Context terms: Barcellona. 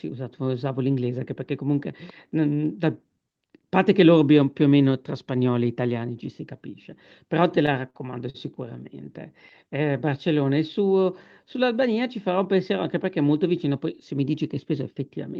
usato- usavo l'inglese anche perché comunque, mm, da- a parte che loro bio- più o meno tra spagnoli e italiani ci si capisce, però te la raccomando sicuramente. Eh, Barcellona è il suo, sull'Albania ci farò un pensiero anche perché è molto vicino, poi se mi dici che hai speso effettivamente